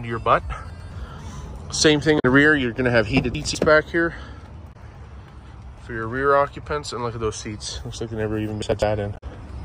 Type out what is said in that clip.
your butt. Same thing the rear. You're going to have heated seats back here for your rear occupants. And look at those seats. Looks like they never even been sat in.